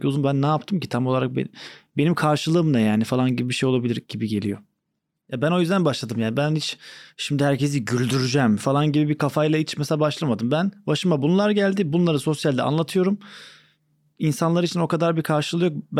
uzun ben ne yaptım ki tam olarak ben, benim karşılığım ne yani falan gibi bir şey olabilir gibi geliyor. Ya ben o yüzden başladım yani ben hiç şimdi herkesi güldüreceğim falan gibi bir kafayla hiç mesela başlamadım. Ben başıma bunlar geldi bunları sosyalde anlatıyorum. İnsanlar için o kadar bir karşılığı yok.